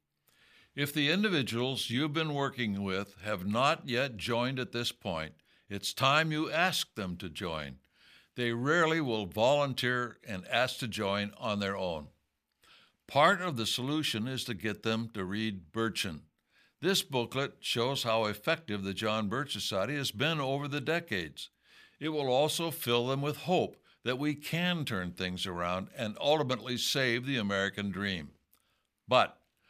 If the individuals you've been working with have not yet joined at this point, it's time you ask them to join. They rarely will volunteer and ask to join on their own. Part of the solution is to get them to read Birchin. This booklet shows how effective the John Birch Society has been over the decades. It will also fill them with hope that we can turn things around and ultimately save the American dream. But